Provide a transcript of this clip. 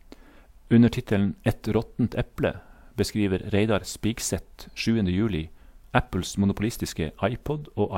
Under tittelen "Et råttent eple" beskriver Reidar Spigseth 7. juli Apples monopolistiske iPod- og